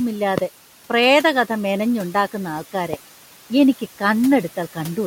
ഇല്ലാതെ പ്രേതകഥ മെനഞ്ഞുണ്ടാക്കുന്ന ആൾക്കാരെ എനിക്ക് കണ്ണെടുത്താൽ കണ്ടൂടാ.